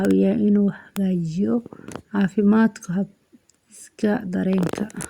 caawiyaa inuu hagaajiyo caafimaadka habdhiska dareenka.